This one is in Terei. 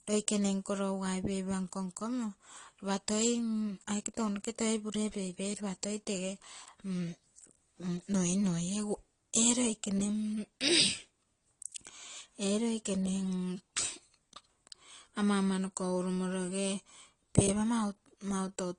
loikene nko lougai paper nkonkomo lopa toi aike tounoke toi pure peipei lopa toi tege nuinui, egu ee loikene, loikeme ama ama noko urumoroge paper mau, mau toutou